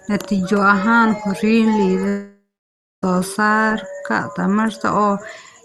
Natiijo ahaan, korriin liidata soo saarka tamarta oo